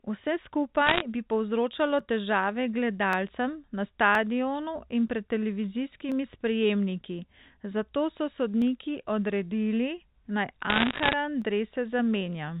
Vse skupaj bi povzročalo težave gledalcem na stadionu in pred televizijskimi sprejemniki, zato so sodniki odredili, naj Ankaran drese zamenja.